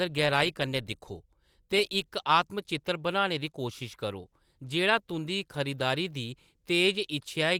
गैहराई कन्नै दिक्खो ते इक आत्म-चित्तर बनाने दी कोशश करो जेह्‌ड़ा तुंʼदी खरीदारी दी तेज इच्छेआ